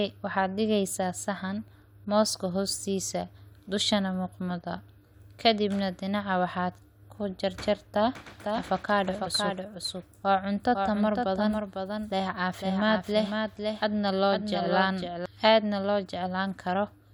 dhigeysaa saxan mooska hoostisa dushana muqmati kadibna dhinaca waxaad kujarjarta avocado cusub, waa cunto tamar badan leh caafimad leh aadna loo jeclaan karo